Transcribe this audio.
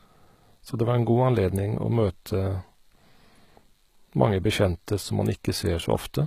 Så det var en god anledning å møte mange bekjente som man ikke ser så ofte.